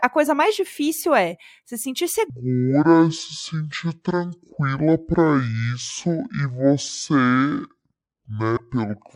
a coisa mais difícil é se sentir segura, se sentir tranquila para isso e você né, pelo que